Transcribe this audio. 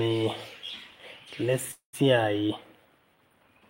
le siai